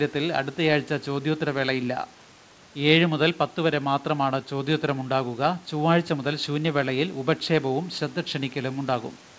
അടുത്തയാഴ്ച ചോദ്യോത്തരവേളയില്ല ഏഴ് മുതൽ പത്ത് വരെ മാത്രമാണ് ചോദ്യോത്തരമുണ്ടാകുക ചൊവ്വാഴ്ച മുതൽ ശൂന്യവേളയിൽ ഉപക്ഷേപവും ശ്രദ്ധ ക്ഷണിക്കലും ഉണ്ടാകും